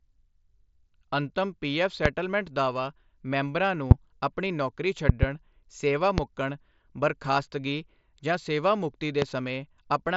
ਅੰਤਮ PF settlement ਦਾਅਵਾ ਮੈਂਬਰਾਂ ਨੂੰ ਆਪਣੀ ਨੌਕਰੀ ਛੱਡਣ, ਸੇਵਾ ਮੁੱਕਣ, ਬਰਖਾਸਤਗੀ ਜਾਂ ਸੇਵਾ ਮੁਕਤੀ ਦੇ ਸਮੇਂ ਆਪਣਾ